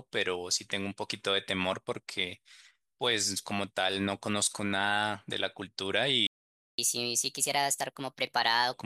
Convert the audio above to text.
pero sí tengo un poquito de temor porque pues como tal, no conozco nada de la cultura y sí, sí quisiera estar como preparado,